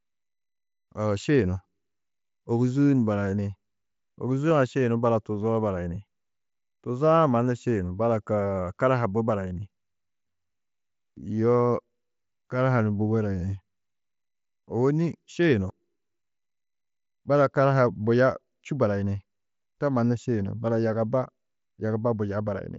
šiyunú, ôguzuu ni barayini, ôguzuu-ã šiyunú balak tuzoo barayini, tuzoo-ã mannu šiyunú balak karaha bui barayini, yoo karaha ni bui barayini, ôwonni šiyunú, balak karahaa buya čû barayini, to mannu šiyunú, balak yagaba, yagaba buya barayini,